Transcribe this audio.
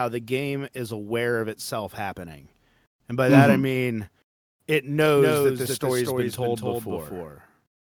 the game is aware of itself happening. And by that mm-hmm. I mean it knows that this story's been told before.